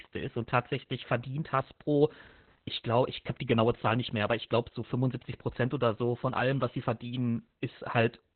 ist und tatsächlich verdient Hasbro ich glaube, ich habe die genaue Zahl nicht mehr, aber ich glaube, so 75 Prozent oder so von allem, was sie verdienen, ist halt